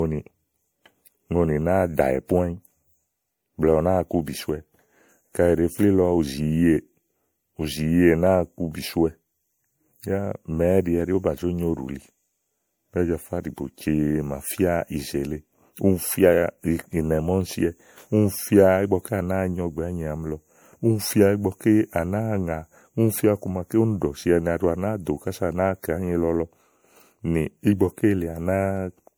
ùŋonìì úŋonì nàáa dàwɛ̀ po ányi blɛ̀ɛ ù nàáa ku bìsowɛ kaɖi è ɖe flílɔ ù zìyiè, ùzìyiè nàáa ku bìsowɛ yá mɛ̀ɛ́ ɛ́ɖi ówó bà zó nyo ùɖù li Ájafá ɖìigbo cee màa fía ìzè lèe. úni fía ìnɛ̀ màa úni siɔwɛ úni fía ígbɔké à nàáa nyo ɔ̀gbè ányi àámi lɔ úni fía ígbɔké ŋà, úni fía ígbɔké à nàáaŋà úni fía ígbɔké úni ɖɔ̀siɔwɛ ni aɖu à nàáa dò kása kása à nàáa kɛ ányi lɔ lɔ nì ígbɔké lèe à nàáa